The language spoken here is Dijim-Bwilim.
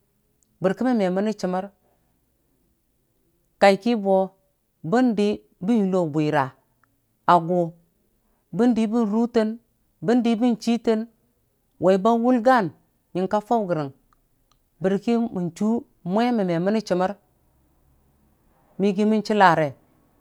bərki mən mene chəmmər kai ki bo bəni bən yilo bwira a gu bəndii bən rutən bəndii bən chitən wai ba wulgan yingka fau gəri bərki mən chu mwa mən me mənni chəmmər mɨyigi mən chillare